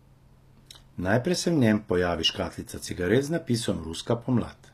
Najprej se v njem pojavi škatlica cigaret z napisom Ruska pomlad.